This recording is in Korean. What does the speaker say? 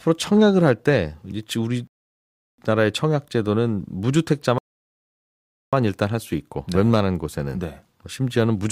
청약을 할 때 우리나라의 청약 제도는 무주택자만 일단 할 수 있고 네. 웬만한 곳에는 네. 뭐 심지어는